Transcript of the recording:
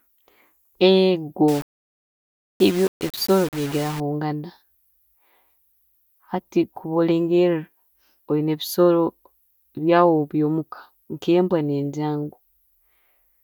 Eeeego, ebyo ebisoro byegerahangana hati kuba lengeera oyina ebisoro byaawe byo' muka n'kembwa ne'njango